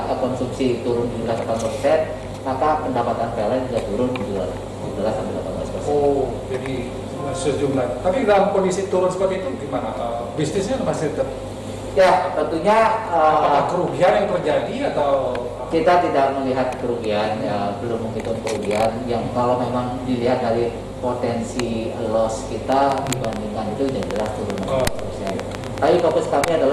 konsumsi turun 17-18 persen, maka pendapatan PLN juga turun 17-18 persen. Oh, jadi sejumlah. Tapi dalam kondisi turun seperti itu gimana? Uh, bisnisnya masih tetap Ya, tentunya uh, kerugian yang terjadi atau kita tidak melihat kerugian, ya, belum menghitung kerugian. Yang kalau memang dilihat dari potensi loss kita dibandingkan itu jadi ya jelas turun oh. Tapi fokus kami adalah